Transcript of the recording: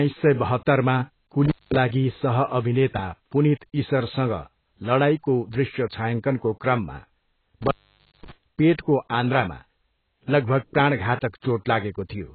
सय बहत्तरमा, कुलीका लागि सह अभिनेता पुनीत इस्सरसँग लडाइँको दृश्य छायाङ्कनको क्रममा, पेटको आन्द्रामा लगभग प्राणघातक चोट लागेको थियो।